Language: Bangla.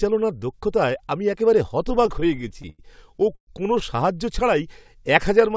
চালানোর দক্ষতায় আমি একেবারে হতবাক হয়ে গেছি! ও কোনও সাহায্য ছাড়াই এক হাজার